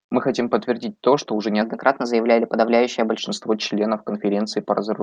Мы хотим подтвердить то, что уже неоднократно заявляли подавляющее большинство членов Конференции по